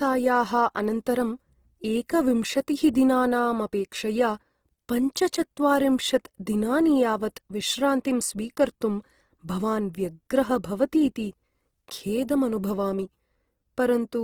चिकित्सायाः अनन्तरं एकविंशतिः दिनानाम् अपेक्षया पञ्चचत्वारिंशत् दिनानि यावत् विश्रान्तिं स्वीकर्तुं भवान् व्यग्रः भवतीति खेदम् अनुभवामि, परन्तु